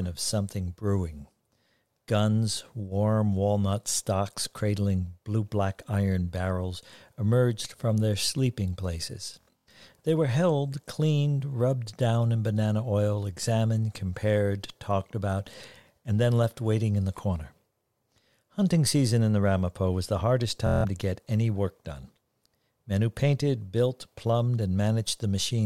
of something brewing. Guns, warm walnut stocks cradling blue black iron barrels, emerged from their sleeping places. They were held, cleaned, rubbed down in banana oil, examined, compared, talked about, and then left waiting in the corner. Hunting season in the Ramapo was the hardest time to get any work done. Men who painted, built, plumbed, and managed the machines